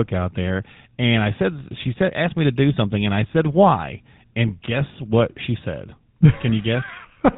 cookout there. And I said she said asked me to do something, and I said why. And guess what she said? Can you guess?